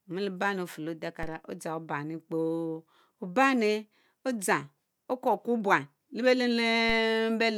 beliey féléch odehkang, te odehkang adzang obanvi kpor beelen Obanne len lennns won can le beh